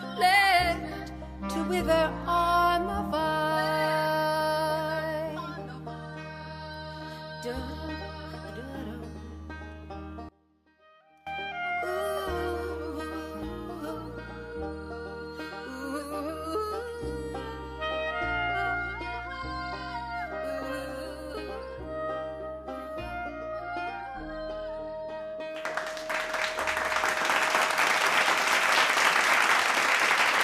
no left to wither on the vine.